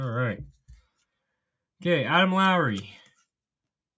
All right. Okay, Adam Lowry,